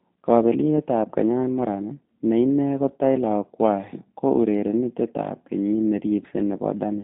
Kabelindet ab Kenya Morans ne ine ko Taylor Ongwae ko urerenindet ab kenyit niribsei nebo Danish.